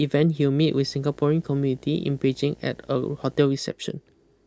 event he will meet with Singaporean community in Beijing at a hotel reception